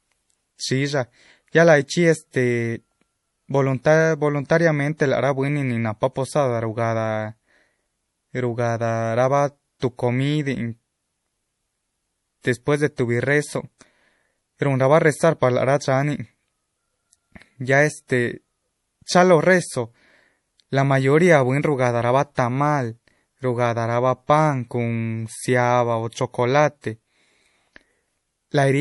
Shídsha ya lahayichxi este volunta voluntariamente lác rahb bwínin nin nahpa posada rugahda rugahdarabah tuh comidin despues de tuhbi rezón ruhunrabah rezar. par lac rah dxáhanin ya este chalóho rezo lah mayoría bwín ruhugahdarabah tamal ruhugadarabah pan cun nzia´ba o chocolate lai